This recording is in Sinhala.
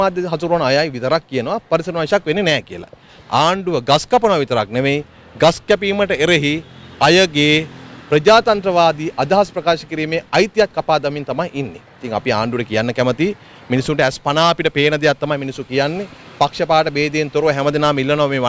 මාධ්‍ය හසුරවන අයයි විතරක් කියනවා පරිසර විනාශයක් වෙන්නේ නැහැ කියලා. ආණ්ඩුව ගස් කපනවා විතරක් නෙමෙයි ගස් කැපීමට එරෙහි අයගේ ප්‍රජාතන්ත්‍රවාදී අදහස් ප්‍රකාශ කිරීමේ අයිතියක් කපා දමින් තමයි ඉන්නේ. ඉතින් අපි ආණ්ඩුවට කියන්න කැමති මිනිසුන්ට ඇස් පනා අපිට පේන දෙයක් තමයි මිනිසු කියන්නේ. පක්ෂපාත ભેදයෙන් තොරව හැමදෙනාම ඉල්ලනවා මේ